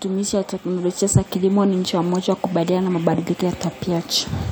matumizi ya teknolojia za kilimo ni njia moja ya kukabiliana na mabadiliko ya tabianchi.